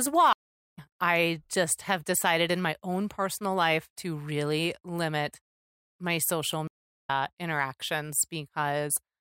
is why I just have decided in my own personal life to really limit my social media interactions because